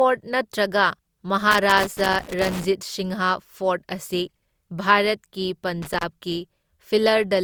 fort ꯅꯠꯇ꯭ꯔꯒ Maharaja Ranjit Singh fort ꯑꯁꯤ ꯚꯥꯔꯠꯀꯤ ꯄꯟꯖꯥꯕꯀꯤ ꯐꯤꯂꯔꯗ